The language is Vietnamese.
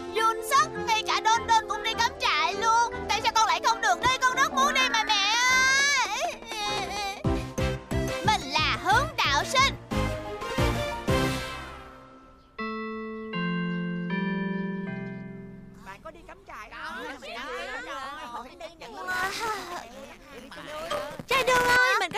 Junsak, ngay cả Don Don cũng đi cắm trại luôn Tại sao con lại không được đây? Con rất muốn đi mà mẹ ơi Mình là hướng đạo sinh Bạn có đi cắm trại không? Trai đường ơi, mình có